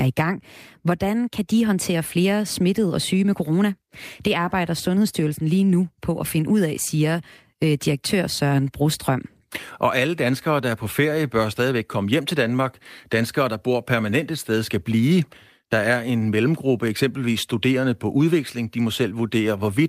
er i gang. Hvordan kan de håndtere flere smittede og syge med corona? Det arbejder Sundhedsstyrelsen lige nu på at finde ud af, siger øh, direktør Søren Brostrøm. Og alle danskere, der er på ferie, bør stadigvæk komme hjem til Danmark. Danskere, der bor permanent et sted, skal blive. Der er en mellemgruppe, eksempelvis studerende på udveksling. De må selv vurdere, hvorvidt